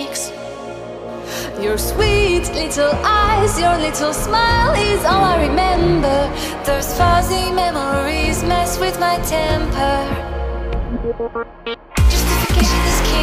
Your sweet little eyes, your little smile is all I remember. Those fuzzy memories mess with my temper. Justification is